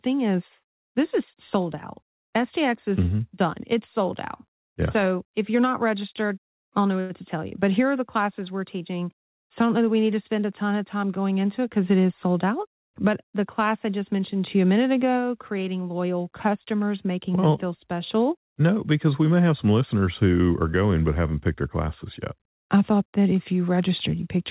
thing is, this is sold out. STX is mm-hmm. done. It's sold out. Yeah. So if you're not registered, I'll know what to tell you. But here are the classes we're teaching. So I don't know that we need to spend a ton of time going into it because it is sold out. But the class I just mentioned to you a minute ago, creating loyal customers, making well, them feel special. No, because we may have some listeners who are going but haven't picked their classes yet. I thought that if you registered, you picked